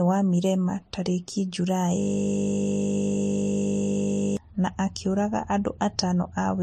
wa Mirema tarĩki Julaĩ na akĩũraga andũ atano a